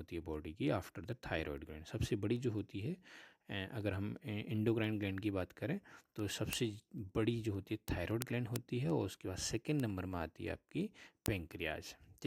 होती है बॉडी की आफ्टर द थायरॉयड ग्लैंड सबसे बड़ी जो होती है अगर हम इंडोग्राइन ग्लैंड की बात करें तो सबसे बड़ी जो होती है थायरॉयड ग्लैंड होती है और उसके बाद सेकेंड नंबर में आती है आपकी पेंक्रियाज